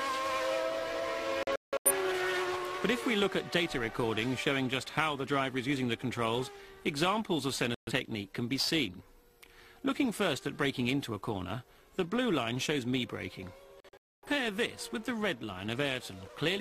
But if we look at data recording showing just how the driver is using the controls, examples of Senna's technique can be seen. Looking first at braking into a corner, the blue line shows me braking. Compare this with the red line of Ayrton, clearly